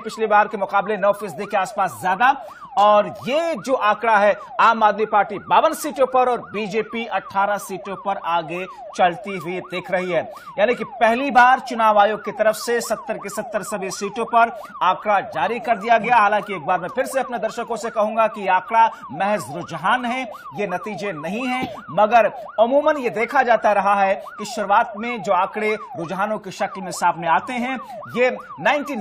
पिछली बार के मुकाबले नौ फीसदी के आसपास ज्यादा और ये जो आंकड़ा है आम आदमी पार्टी बावन सीटों पर और बीजेपी 18 सीटों पर आगे चलती हुई दिख रही है यानी कि पहली बार चुनाव आयोग की तरफ से सत्तर के सत्तर सभी सभी सीटों पर आंकड़ा जारी कर दिया गया हालांकि एक बार मैं फिर से अपने दर्शकों से कहूंगा कि आंकड़ा महज रुझान है ये नतीजे नहीं है मगर अमूमन ये देखा जाता रहा है कि शुरुआत में जो आंकड़े रुझानों की शक्ल में सामने आते हैं ये